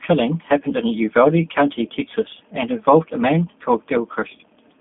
killing happened in Uvalde County Texas and involved a man called Gilchrist.